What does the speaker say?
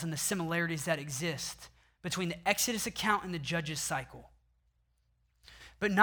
and the similarities that exist between the Exodus account and the Judges cycle. But